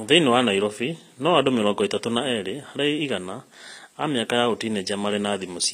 Thĩinĩ wa Nairobi, no andũ mĩrongo ĩtat ũ na erĩ harĩ igana a mĩaka ya ũtinĩnja maarĩ na thimũ